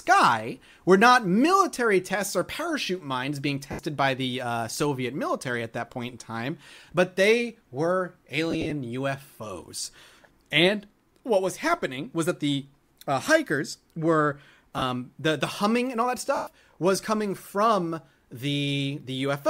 sky were not military tests or parachute mines being tested by the uh, Soviet military at that point in time, but they were alien UFOs. And what was happening was that the uh, hikers were um, the the humming and all that stuff was coming from the the UFOs,